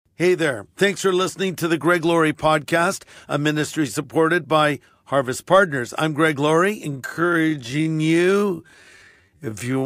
Hey there. Thanks for listening to the Greg Laurie podcast, a ministry supported by Harvest Partners. I'm Greg Laurie, encouraging you. If you